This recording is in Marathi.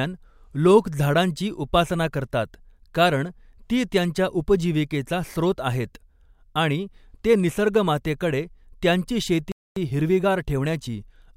लोक झाडांची उपासना करतात, कारण ती त्यांच्या उपजीविकेचा स्रोत आहेत आणि ते निसर्गमातेकडे त्यांची शेती हिरवीगार ठेवण्याची